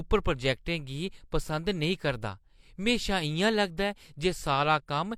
group प्रोजैक्टें गी पसंद नेईं करदा; म्हेशा इ'यां लगदा ऐ जे सारा कम्म